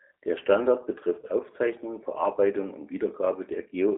Der Standard betrifft Aufzeichnung, Verarbeitung und Wiedergabe der